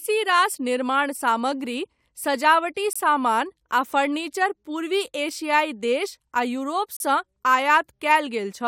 रास निर्माण सामग्री, सजावटी समान आ फर्नीचर पूर्वी एशियाई देश आ यूरोप सँ आयात कयल गेल